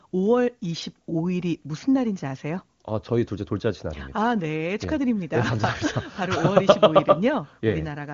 5월 25일이 무슨 날인지 아세요? 아, 저희 둘째 돌잔치 날입니다. 아, 네. 예. 축하드립니다. 네, 감사합니다. 바로 5월 25일은요. 예. 우리나라가